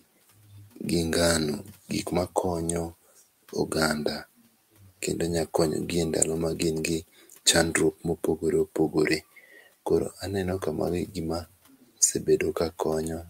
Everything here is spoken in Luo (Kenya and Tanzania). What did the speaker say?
ngano gik ma konyo oganda kendo nya konyo gi e ndalo ma gin gi chandruok ma opogore opogore aneno ka mano gi ma osebedo ka konyo